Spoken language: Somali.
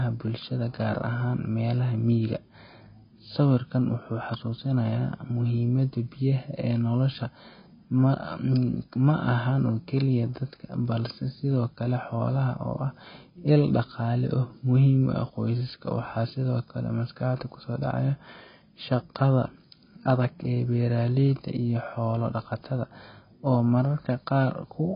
bulshada, gaar ahaan meelaha miyiga ah. Sawirkan wuxuu xusuusinayaa muhiimadda biyaha ee nolosha, ma aha oo kaliya dadka, balse sidoo kale xoolaha oo ah il dhaqaale oo muhiim u ah qoysaska. Waxaa sidoo kale maskaxda ku soo dhacaya shaqada adag ee beeralayda iyo xoolo-dhaqatada, oo mararka qaar ku